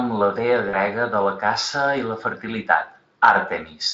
amb la dea grega de la caça i la fertilitat, Àrtemis.